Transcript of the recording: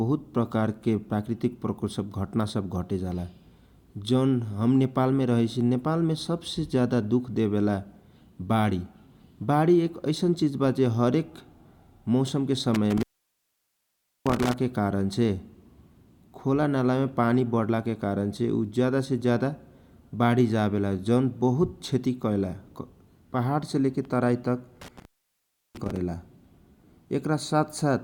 बहुत प्राकृति प्रकोप घटनासम्म घटेजाला जौन हम नेपालमे रहैसी । नेपाल मे सबसे ज्यादा दुख देवेला बाडी । बाडी एक ऐसन चिज बा हरेक मौसमके परलाके कारणसे खोला नाला ने पानी बढलाके कारणसे ऊ ज्यादा से ज्यादा बाढी जावेला जौन बहुत क्षति कैला । पहाडसे लेके तराइतक करेला ऐकरा साथ साथ